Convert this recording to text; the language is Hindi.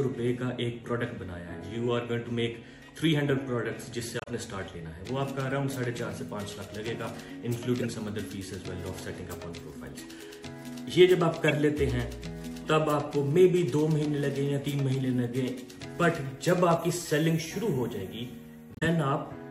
रुपये का एक प्रोडक्ट बनाया है you are going to make three hundred products जिससे आपने स्टार्ट लेना है वो आपका अराउंड साढ़े चार से पाँच लाख लगेगा including some other fees as well of setting अपन प्रोफाइल्स ये जब आप कर लेते हैं तब आपको मे बी दो महीने लगे या तीन महीने लगे बट जब आपकी सेलिंग शुरू हो जाएगी देन आप